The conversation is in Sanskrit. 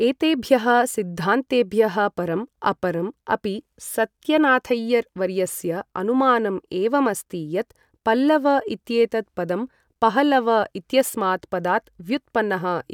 एतेभ्य़ः सिद्धान्तेभ्यः परम्, अपरम् अपि सत्यनाथैयर् वर्यस्य अनुमानम् एवम् अस्ति यत् पल्लव इत्येतत् पदं पहलव इत्यस्मात् पदात् व्युत्पन्नः इति।